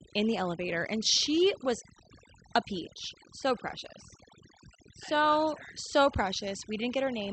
in the elevator and she was a peach so precious so so precious we didn't get her name